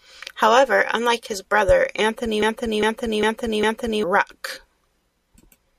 However, unlike his brother, Anthony ruck.